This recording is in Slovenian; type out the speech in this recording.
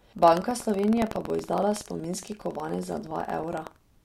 Banka Slovenije pa bo izdala spominski kovanec za dva evra.